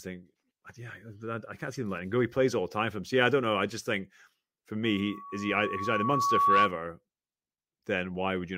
think, yeah, I, can't see them letting go. He plays all the time for him. So yeah, I don't know. I just think for me, he, is he if he's either Munster forever, then why would you